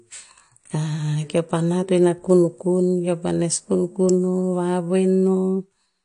keopa nat onin a kunkun, keopa nat oina kunkun, keopa nes kunkun no, vavoen no,